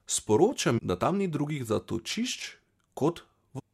Sporoča mi, da tam ni drugih zatočišč kot